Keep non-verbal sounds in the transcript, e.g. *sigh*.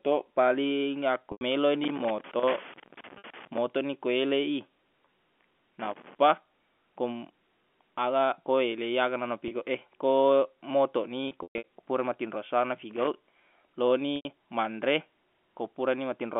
motoq paling yakko meloq i motoq motoq ni ko ele i nappa ko- ala ko ele i aga na napigauq *hesitation* ko motoq ni koe pura matinro esso aga nafigauq lo ni manre ko purani matinro